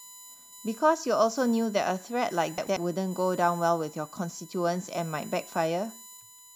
because you also knew that a threat like that wouldn't go down well with your constituents and might backfire